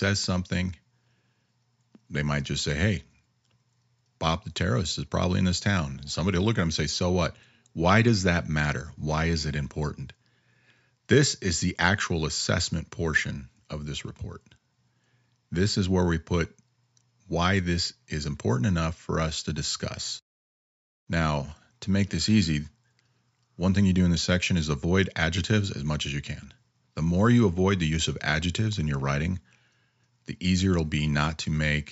says something, they might just say, hey, Bob the terrorist is probably in this town. Somebody will look at him and say, so what? Why does that matter? Why is it important? This is the actual assessment portion of this report. This is where we put why this is important enough for us to discuss. Now, to make this easy, one thing you do in this section is avoid adjectives as much as you can. The more you avoid the use of adjectives in your writing, the easier it'll be not to make